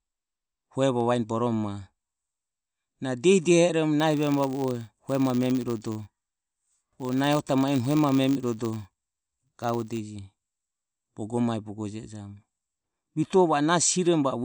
hue vavane borome na diehi diehi e oromo nahi vemu vavue o hue mae memi ejo o nahi ota ma ino hue mae memi i rodoho gavodeje bogo mae bogo je ejamu vetuho va o nasi hiromo va